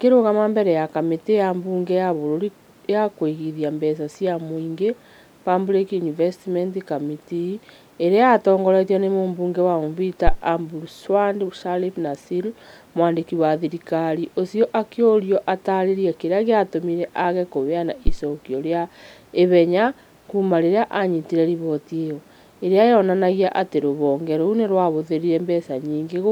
Akĩrugama mbere ya kamĩtĩ ya mbunge ya bũrũri ya kũigithia mbeca cia mũingĩ (public investments committee), ĩrĩa yatongoretio nĩ mũmbunge wa Mvita Abdulswamad Shariff Nassir, mwandĩki wa thirikari ũcio akĩũrio ataarĩirie kĩrĩa gĩatũmire aage kũheana icokio rĩa ihenya kuuma rĩrĩa aanyitire riboti ĩyo, ĩrĩa yonanagia atĩ rũhonge rũu nĩ rwahũthĩrĩte mbeca nyingĩ